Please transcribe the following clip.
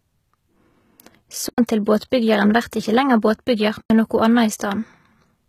Son til båtbyggjaren vert ikkje lenger båtbyggjar, men noko anna i staden.